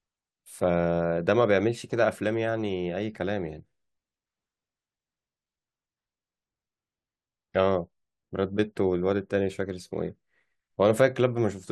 فده ما بيعملش كده افلام يعني اي كلام يعني اه براد بيت والواد التاني مش فاكر اسمه ايه هو انا فايت كلاب ما شفتوش